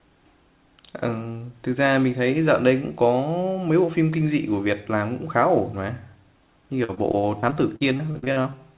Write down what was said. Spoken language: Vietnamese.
Ờ, thực ra mình thấy dạo đây cũng có mấy bộ phim kinh dị của Việt làm cũng khá ổn mà, như ở bộ "Thám Tử Kiên" á, bạn biết không?